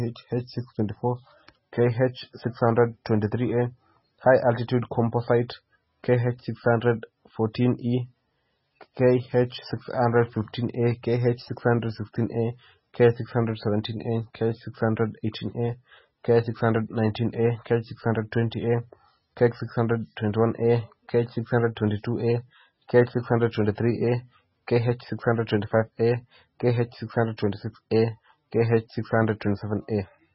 H624, KH600-23A, High Altitude Composite , KH600-14E KH600-15A KH600-16A, KH600-17A, KH600-18A, KH600-19A, KH600-20A, KH600-21A, KH600-22A, KH600 23A, KH600-25A, KH600-26A, KH600-27A.